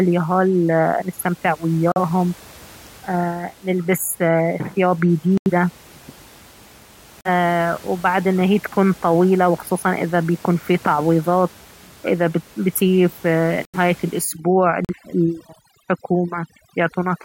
اليهال نستمتع وياهم ايه نلبس ثياب يديدة ايه وبعد أن هي تكون طويلة وخصوصا إذا بيكون فيه تعويضات إذا بتي في نهاية الأسبوع الحكومة يعطونا